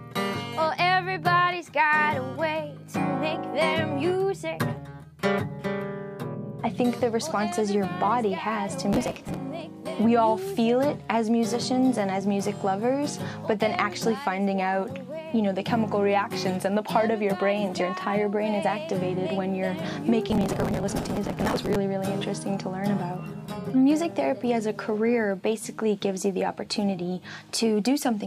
Oh, everybody's got a way to make their music. I think the responses your body has to music. We all feel it as musicians and as music lovers, but then actually finding out you know the chemical reactions and the part of your brains your entire brain is activated when you're making music or when you're listening to music and that was really really interesting to learn about Music therapy as a career basically gives you the opportunity to do something